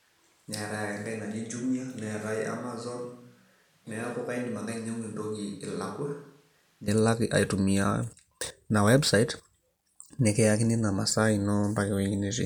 neetay ake enkay naji jumia neetay amazon neeku kaindim ake ainyiang'u entoki ilakua nilak aitumia ina website nkiyakini ina masai ino mpaka ewueji nitii.